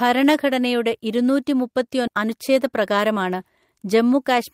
ഭരണഘടനയുടെ ഇരുന്നൂറ്റി മുപ്പത്തിഒന്‍പതാം അനുച്ഛേദപ്രകാരമാണ് ജമ്മു കാശ്മീർ